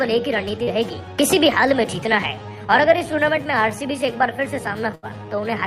एक ही रणनीति रहेगी किसी भी हाल में जीतना है और अगर इस टूर्नामेंट में आरसीबी से एक बार फिर से सामना हुआ तो उन्हें